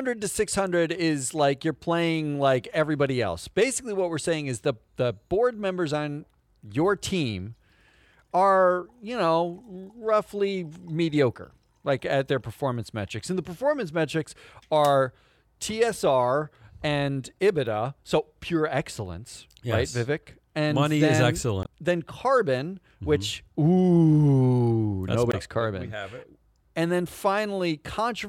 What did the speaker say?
hundred to six hundred is like you're playing like everybody else. Basically, what we're saying is the the board members on your team are you know roughly mediocre, like at their performance metrics, and the performance metrics are TSR and EBITDA. so pure excellence, yes. right, Vivek? And money then, is excellence. Then carbon, mm-hmm. which ooh, That's nobody likes up. carbon. We have it. And then finally,